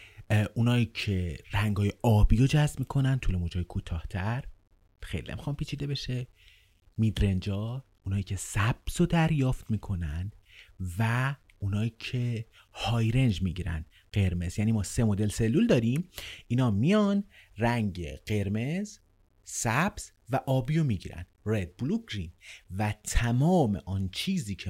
اونایی که رنگ های آبی رو جذب میکنن طول موجای کوتاهتر خیلی نمیخوام پیچیده بشه میدرنجا اونایی که سبز رو دریافت میکنن و اونایی که های رنج میگیرن قرمز یعنی ما سه مدل سلول داریم اینا میان رنگ قرمز سبز و آبی رو میگیرن رد بلو گرین و تمام آن چیزی که